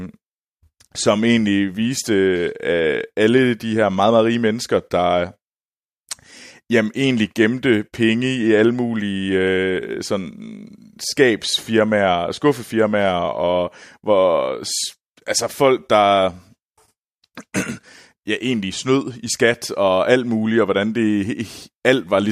som egentlig viste øh, alle de her meget, meget rige mennesker, der jamen egentlig gemte penge i alle mulige øh, sådan skabsfirmaer, skuffefirmaer, og hvor altså folk, der ja, egentlig snød i skat og alt muligt, og hvordan det alt var